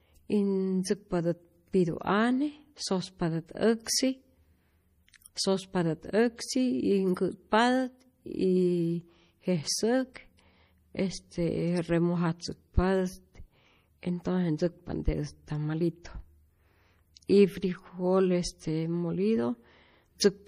y tzäkpatät pituane, sospatät äksi, sospatät äksi y nkä'tpatät y je syäk este remojatzäkpatät, entonce ntzäkpa'ntetät tamalito, y frijol este molido ntzäkpatät